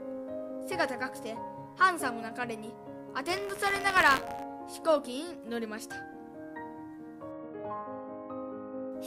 ン背が高くてハンサムな彼にアテンドされながら飛行機に乗りました